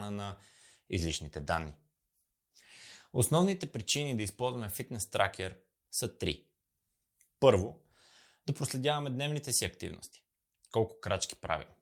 на излишните данни. Основните причини да използваме фитнес тракер са три. Първо, да проследяваме дневните си активности. Колко крачки правим?